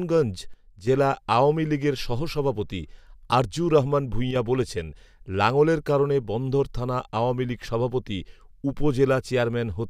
নারায়নগঞ্জ জেলা আওয়ামীলীগের সহ সভাপতি আরজু রহমান ভূইয়া বলেছেন, লাঙ্গলের কারণে বন্দর থানা আওয়ামীলীগ সভাপতি উপজেলা চেয়ারম্যান হতে